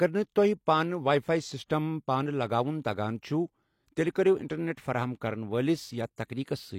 اگر نہٕ تُہۍ پانہٕ واے فاے سِسٹم پانہٕ لگاوُن تگان چُھو ،تیٚلہِ كٔرِو انٹرنیٹ فراہم كرن وٲلِس یا تكنیکس